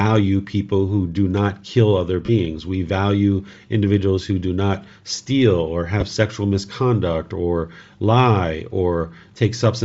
value people who do not kill other beings we value individuals who do not steal or have sexual misconduct or lie or take substances